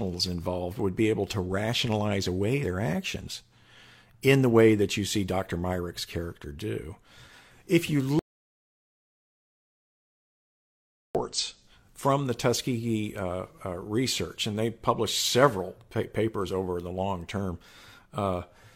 involved would be able to rationalize away their actions in the way that you see Dr. Myrick's character do. If you look reports from the Tuskegee uh, uh, research, and they published several pa- papers over the long term, uh,